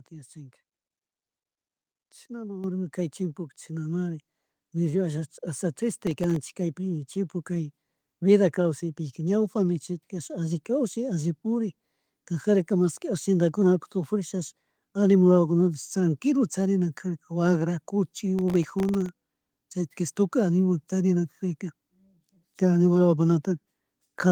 yachanka. Chishna ma warmiku kay chiempoka chashnamari ose triste kannchik kaypi chimpu kay vida kawsapika ñawpami chitika alli kawsha alli purik kajarka mashki aciendakunapuk tukurishashi animal wawakunapish tranquilo charinakarka wagra, cuchi, ovejuna chaytikarin tukuy animal charinakagpika animal wawakunata